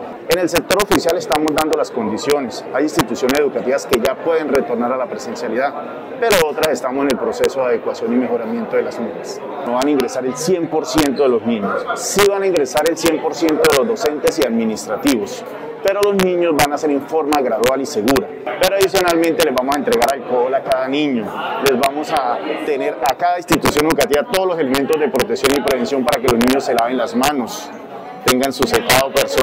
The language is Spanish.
En el sector oficial estamos dando las condiciones. Hay instituciones educativas que ya pueden retornar a la presencialidad, pero otras estamos en el proceso de adecuación y mejoramiento de las mismas. No van a ingresar el 100% de los niños, sí van a ingresar el 100% de los docentes y administrativos pero los niños van a ser en forma gradual y segura. Pero adicionalmente les vamos a entregar alcohol a cada niño, les vamos a tener a cada institución educativa todos los elementos de protección y prevención para que los niños se laven las manos, tengan su secado